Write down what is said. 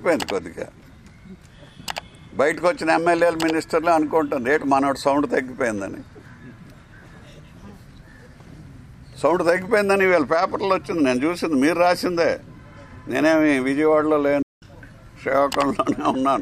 తగ్గిపోయింది కొద్దిగా బయటకు వచ్చిన ఎమ్మెల్యేలు మినిస్టర్లు అనుకుంటాను రేటు మనోడు సౌండ్ తగ్గిపోయిందని సౌండ్ తగ్గిపోయిందని వీళ్ళ పేపర్లో వచ్చింది నేను చూసింది మీరు రాసిందే నేనేమి విజయవాడలో లేను శ్రీకాకుళంలోనే ఉన్నాను